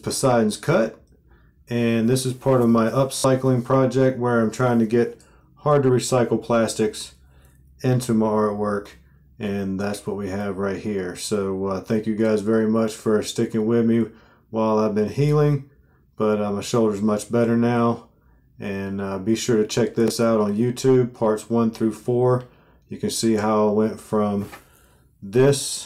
Poseidon's Cut and this is part of my upcycling project where I'm trying to get hard to recycle plastics into my artwork and that's what we have right here. So uh, thank you guys very much for sticking with me while I've been healing but uh, my shoulder's much better now and uh, be sure to check this out on YouTube parts 1 through 4 you can see how I went from this